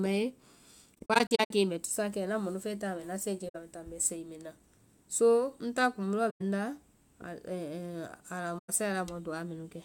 mae, watiɛ a kee mbɛ tusa kɛ, ŋna mɔ nu fɛe tana mbɛ ŋna sɛi jiɛ bia mbɛ ta mbɛ sɛi mbɛ na, so ŋta komu lɔɔ ŋ laa alao sɛiala momodu aa mɛ nu kɛ.